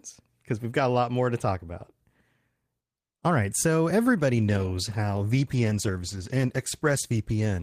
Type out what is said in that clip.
because we've got a lot more to talk about. All right, so everybody knows how VPN services and ExpressVPN